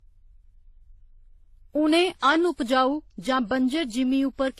उ'नें अन उपजाऊ जां बंजर जिमीं उप्पर